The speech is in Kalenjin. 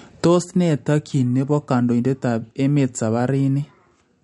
Tos ne takyin nebo kandoindetab emet sabaarini?